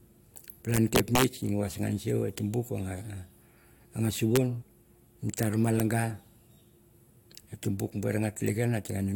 plan kapnitch ge yasanwan siue turubu a suwong tar malaga tumbu ber a telikaran a tem no